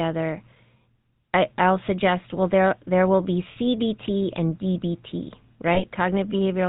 together. I, will suggest well there there will be CBT and DBT, right? Cognitive behavioral